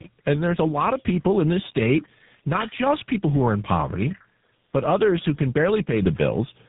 And there's a lot of people in this state, not just people who are in poverty, but others who can barely pay the bills